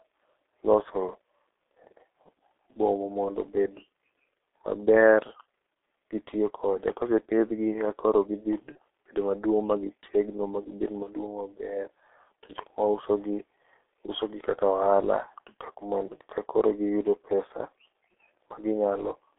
loso boma mondo obed maber gitiyo kode. Kose pidhgi, eka koro gidhi bedo maduong' ma gitegno ma gibed maduong' maber. To jok mausogi, uso gi kaka ohala eka koro giyudo pesa ma ginyalo